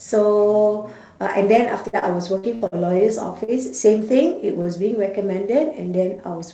so uh and then after that I was working for lawyer's office same thing it was being recommended and then I was